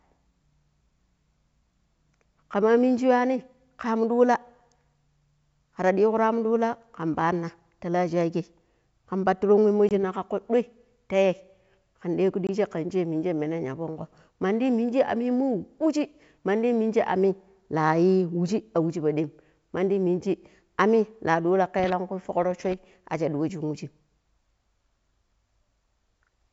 kama miji yuna ni ka am dula kar digiru am dula kan parina ta la shage kan patirun wan mo shina kako ɗuai ta ye kan de go diji kan je mije menan ya vongo mandi minji ami mu wuji mandi minji ami la yi wiji a wuji padai mandi minji ami la ɗula keelakui fukrochoi. a shadu wai shin wuji